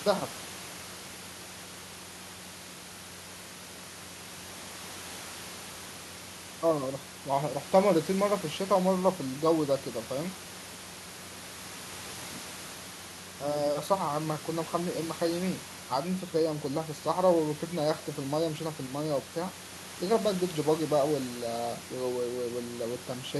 دهب اه رحت رحتها مرتين مره في الشتاء ومره في الجو ده كده فاهم آه صح عم كنا مخم- مخيمين قاعدين في خيام كلها في الصحراء وركبنا يخت في الميه مشينا في الميه وبتاع غير بقى البيتش باجي بقى وال و- و- وال- والتمشيه